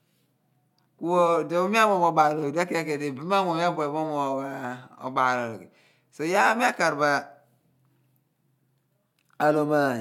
ku iduon pho mi amoogh bo ophalabaal ologh, iphen ku idi ibamanmuny pho omoogh obaalologhi. So iyaar pho mi afar bo alumaany